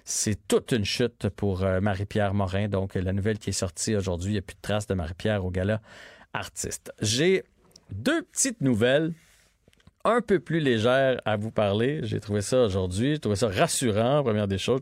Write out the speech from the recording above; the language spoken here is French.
C'est toute une chute pour euh, Marie-Pierre Morin. Donc, la nouvelle qui est sortie aujourd'hui, il n'y a plus de traces de Marie-Pierre au gala artiste. J'ai deux petites nouvelles un peu plus légères à vous parler. J'ai trouvé ça aujourd'hui. J'ai trouvé ça rassurant, première des choses. J'ai